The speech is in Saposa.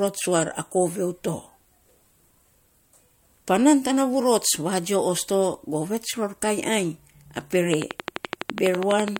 vurots, a koviou to panan tana vurots vajio osto, govets ror kainy ainy, a peree, beruan